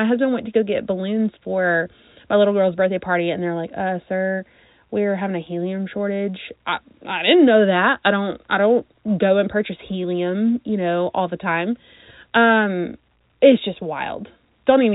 husband went to go get balloons for my little girl's birthday party, and they're like, "Uh, sir, we're having a helium shortage." I I didn't know that. I don't I don't go and purchase helium, you know, all the time. Um, it's just wild. Don't even